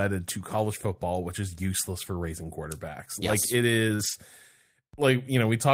wedded to college football, which is useless for raising quarterbacks. Yes. Like it is like, you know, we talked